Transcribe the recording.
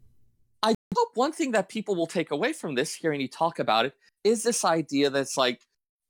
I hope one thing that people will take away from this, hearing you talk about it, is this idea that's like,